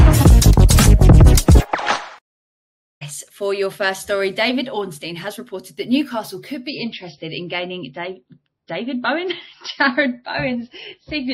For your first story, David Ornstein has reported that Newcastle could be interested in gaining Dave, David Bowen, Jarrod Bowen's signature